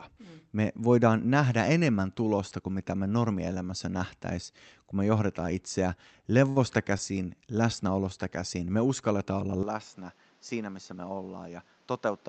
me voidaan nähdä enemmän tulosta kuin mitä me normielämässä nähtäis, kun me johdetaan itseä levosta käsiin, läsnäolosta käsiin. Me uskalletaan olla läsnä siinä, missä me ollaan ja toteuttaa se, mikä